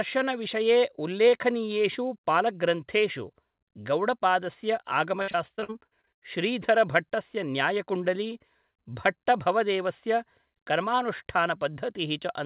दर्शनविषये उल्लेखनीयेषु पालग्रन्थेषु, गौडपादस्य आगमशास्त्रं, श्रीधरभट्टस्य न्याय कुण्डली, भट्टभवदेवस्य कर्मानुष्ठानपद्धतिः च